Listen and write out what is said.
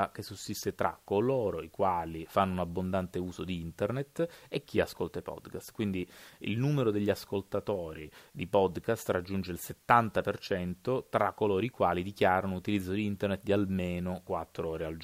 che sussiste tra coloro i quali fanno un abbondante uso di internet e chi ascolta i podcast. Quindi il numero degli ascoltatori di podcast raggiunge il 70% tra coloro i quali dichiarano utilizzo di internet di almeno 4 ore al